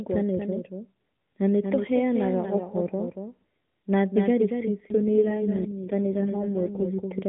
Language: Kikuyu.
ngwatanĩro, na nĩ tũheanaga ũhoro, na thigari ciitũ nĩ iranyitanĩra hamwe kũgitĩra